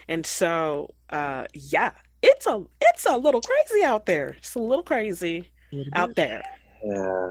And so uh yeah, it's a it's a little crazy out there. It's a little crazy out there. Yeah.